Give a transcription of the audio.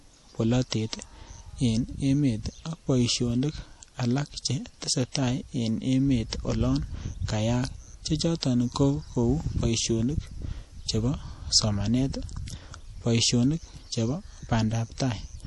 polotet ii en emet ak boisionik alak che tesetai en emet olon kayaak, che choton ko kouu boisionik chebo somanet, boisionik chebo bandap tai